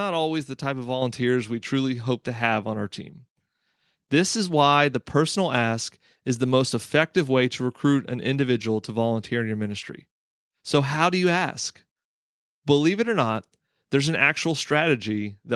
not always the type of volunteers we truly hope to have on our team. This is why the personal ask is the most effective way to recruit an individual to volunteer in your ministry. So, how do you ask? Believe it or not, there's an actual strategy that